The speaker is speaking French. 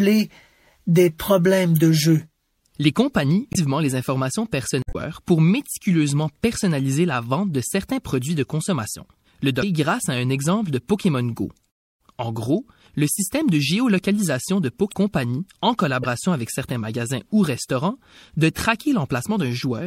appeler des problèmes de jeu. Les compagnies activement les informations personnelles joueurs pour méticuleusement personnaliser la vente de certains produits de consommation. Le grâce à un exemple de Pokémon Go. En gros, le système de géolocalisation de Pokémon compagnie, en collaboration avec certains magasins ou restaurants, de traquer l'emplacement d'un joueur